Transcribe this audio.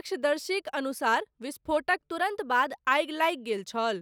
प्रत्यक्षदर्शीक अनुसार, विस्फोटक तुरन्त बाद आगि लागि गेल छल।